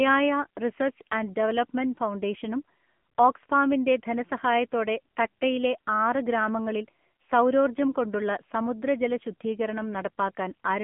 ഒയായ research and development ഫൗണ്ടേഷനും ഓക്സ്ഫാമിൻ്റെ ധനസഹായത്തോടെ തട്ടയിലെ ആറ് ഗ്രാമങ്ങളിൽ സൗരോർജ്ജം കൊണ്ടുള്ള സമുദ്രജലശുദ്ധീകരണം നടപ്പാക്കാൻ